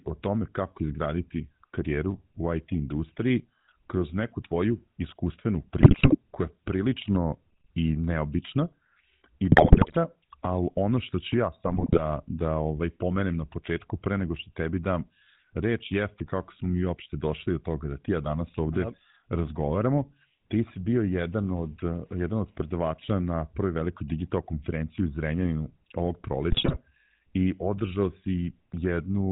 o tome kako izgraditi karijeru u IT industriji kroz neku tvoju iskustvenu priču koja je prilično i neobična i bogata, ali ono što ću ja samo da, da ovaj, pomenem na početku pre nego što tebi dam reč jeste kako smo mi uopšte došli do toga da ti ja danas ovde Aha. razgovaramo. Ti si bio jedan od, jedan od predavača na prvoj velikoj digital konferenciji u Zrenjaninu ovog proleća. Uh, i održao si jednu